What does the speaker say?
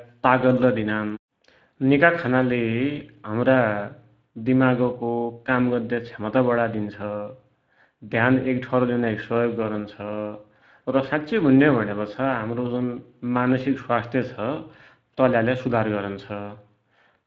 तागत लै दिनान, निका खानाले हमरा दिमागको काम गद्द्या क्षमता बढाइदिन्छ। ध्यान एक ठौरा ल्युनाकी सहयोग गरुन्छ। र साच्ची भुण्यहौ भुण्यापाछा हमरो जुन मानसिक स्वास्थ्य छ तैलाइलै सुधार गरुन्छ।